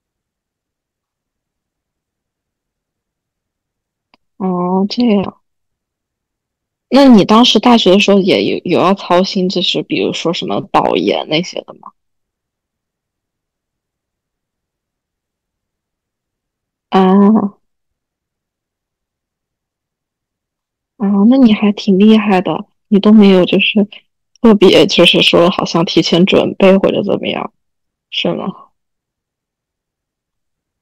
哦，这样。那你当时大学的时候也有有要操心，就是比如说什么保研那些的吗？啊，啊，那你还挺厉害的，你都没有就是特别就是说好像提前准备或者怎么样，是吗？